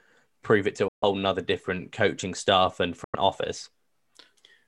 prove it to a whole nother different coaching staff and front office.